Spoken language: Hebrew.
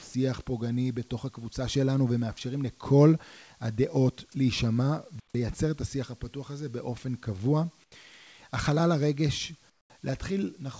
שיח פוגעני בתוך הקבוצה שלנו ומאפשרים לכל הדעות להישמע ולייצר את השיח הפתוח הזה באופן קבוע. החלל הרגש, להתחיל נכון